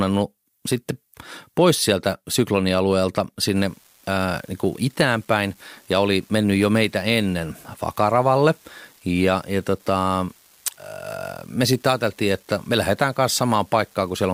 suunnannut sitten pois sieltä syklonialueelta sinne ää, äh, niin kuin itään päin ja oli mennyt jo meitä ennen Fakaravalle. Ja, ja tota, me sitten ajateltiin, että me lähdetään kanssa samaan paikkaan, kun siellä